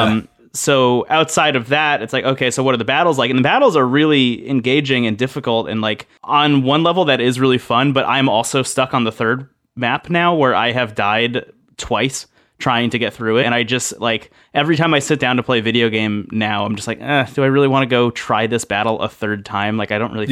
um, so outside of that it's like okay so what are the battles like and the battles are really engaging and difficult and like on one level that is really fun but i'm also stuck on the third map now where i have died twice trying to get through it. And I just like every time I sit down to play video game now, I'm just like, eh, do I really want to go try this battle a third time? Like I don't really